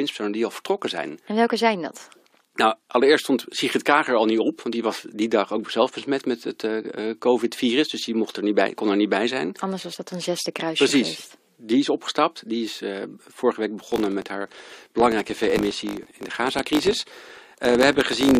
bewindspersonen die al vertrokken zijn. En welke zijn dat? Nou, allereerst stond Sigrid Kager al niet op, want die was die dag ook zelf besmet met het eh, eh, COVID-virus. Dus die mocht er niet bij, kon er niet bij zijn. Anders was dat een zesde kruisje Precies. Geweest die is opgestapt. Die is eh, vorige week begonnen met haar belangrijke VN-missie in de Gaza-crisis. Eh, we hebben gezien